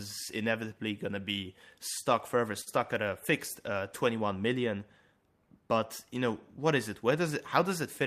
is inevitably going to be stuck forever, stuck at a fixed uh, 21 million. But you know what is it? Where does it? How does it fit